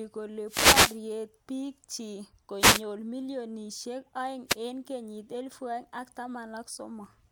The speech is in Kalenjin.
kole borye bik chik konyi milionishek aeng eng kenyit elibu aeng ak tamnawakik aeng.